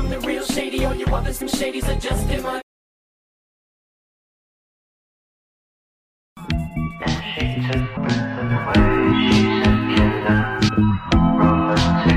the real Shady. All you other Slim Shadys are just imitating. She took my breath away. She said, "Get up."